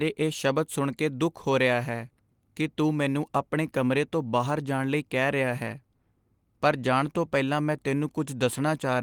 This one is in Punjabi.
ਇਹ ਸ਼ਬਦ ਸੁਣ ਕੇ ਦੁੱਖ ਹੋ ਰਿਹਾ ਹੈ ਕੀ ਤੂੰ ਮੈਨੂੰ ਆਪਣੇ ਕਮਰੇ ਤੋਂ ਬਾਹਰ ਜਾਣ ਲਈ ਕਹਿ ਰਿਹਾ ਹੈ, ਪਰ ਜਾਣ ਤੋਂ ਪਹਿਲਾਂ ਮੈਂ ਤੈਨੂੰ ਕੁੱਝ ਦੱਸਣਾ ਚਾਹ